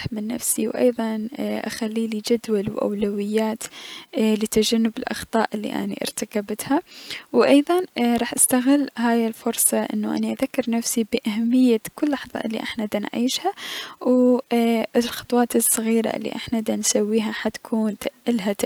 من نفسي و ايضا اخليلي جدول و اولويات اي- لتجنب الأخطاء الي اني ارتكبتهاو ايضا راح استغل هاي الفرصة انو اني اذكر نفسي بأهمية كل لحضة الي احنا دنعيشها وو اي- الخطوات الصغيرة الي احنا نسويها حتكون الها